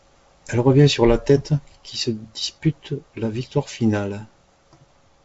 Elle revient sur la tête, qui se dispute la victoire finale.